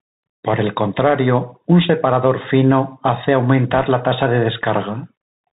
Por el contrario, un separador fino hace aumentar la tasa de descarga.